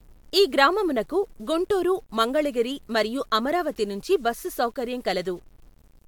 ఈ గ్రామమునకు గుంటూరు మంగళగిరి మరియు అమరావతి నుంచి బస్సు సౌకర్యం కలదు.